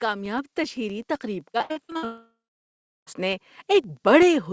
کامیاب تشہیری تقریب کا اہتمام جس نے ایک بڑے